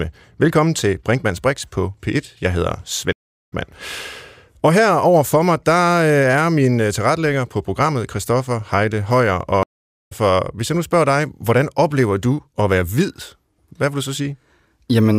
Velkommen til Brinkmanns Brix på P1. Jeg hedder Svend Brinkmann. Og her over for mig, der øh, er min øh, tilrettelægger på programmet, Christoffer Heide Højer. Og Christoffer, hvis jeg nu spørger dig, hvordan oplever du at være hvid? Hvad vil du så sige? Jamen,